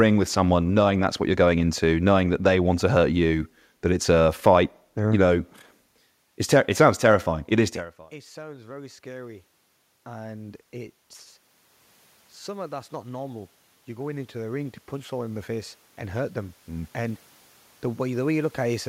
ring with someone, knowing that's what you're going into, knowing that they want to hurt you, that it's a fight, yeah. you know, it's ter- it sounds terrifying. It is terrifying. It, it sounds very scary, and it's something that's not normal. You're going into the ring to punch someone in the face and hurt them, mm. and the way the way you look at it is